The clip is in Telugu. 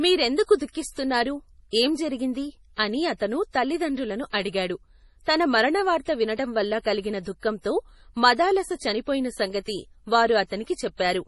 మీ రెందుకు ధుఃఖిస్తున్నారు ఏం జరిగింది, అని అతను తల్లి దండ్రులను అడిగాడు, తన మరణవార్త వినటంవల్ల కలిగిన దుఃఖంతో మదాలస చనిపోయిన సంగతి, వారు అతనికి చెప్పారు.